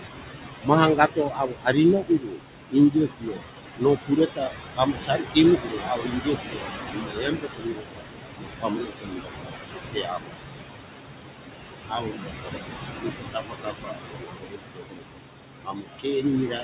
aja ma angato awo arina urou indi fue no pure ta amo sari kemu uro awo indio fue numo embo ta miro eto mo pamone eto miro taro ke awo aja awo umbatora ifo tapa - tapa amo nango evite ereto amo ke eni mirai